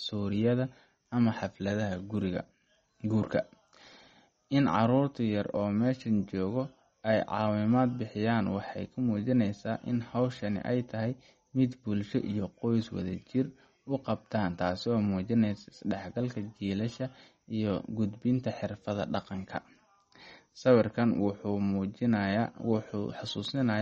suliyadha ama xaflaadaha gurika in carurtu yar mesha joga ee cawimaad bixiyan waxee ka mujineysaa in howshan ee tahay miid bulsha iyo qoys wala jir u qabta taso mujineysa isdaxgalka iyo gudbinta xirfaad daqanka, sawirkan wuxuu mujinayaa wuxuu xasusinaya